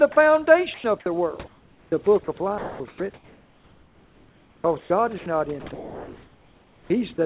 the foundation of the world. The book of life was written. Because God is not in time, He's the